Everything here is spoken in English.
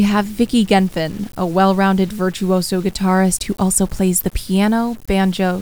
have Vicki Genfan, a well rounded virtuoso guitarist who also plays the piano, banjo,